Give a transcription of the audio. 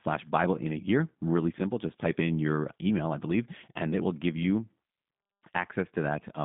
slash Bible in a Year. Really simple. Just type in your email, I believe, and it will give you access to that uh,